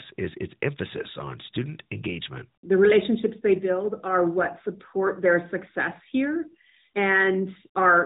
is its emphasis on student engagement. The relationships they build are what support their success here and are